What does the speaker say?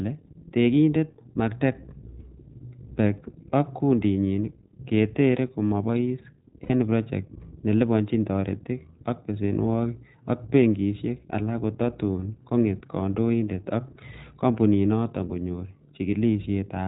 tekindet Mactebec ak kundinyin ketere komobois en projectit neliponyin toretik ab besenwogik, ak benkisiek alak kototun konget kondoindet ak kompuninoton konyor chigilisiet